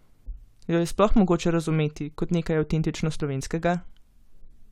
Jo je sploh mogoče razumeti kot nekaj avtentično slovenskega?